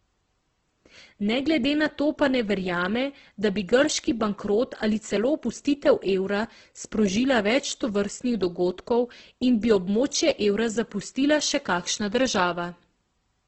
Ne glede na to pa ne verjame, da bi grški bankrot ali celo opustitev evra sprožila več tovrstnih dogodkov in bi območje evra zapustila še kakšna država.